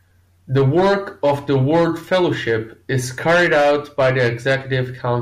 The work of the World Fellowship is carried out by the Executive